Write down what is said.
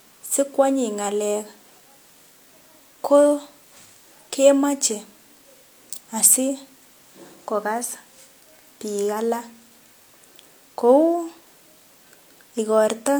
si kwanyiny ngalek ko, kemoche asikogas biik alak. Kou igorto